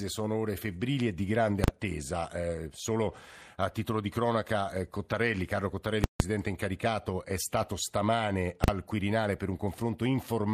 Sono ore febbrili e di grande attesa. Eh, solo a titolo di cronaca, eh, Cottarelli, Carlo Cottarelli, presidente incaricato, è stato stamane al Quirinale per un confronto informale